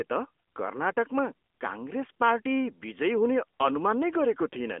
त कर्नाटकमा काङ्ग्रेस पार्टी विजयी हुने अनुमान नै गरेको थिइनँ